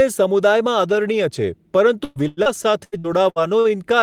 સમુદાયમાં આદરણીય છે, પરંતુ વિલાસ સાથે જોડાવાનો ઇનકાર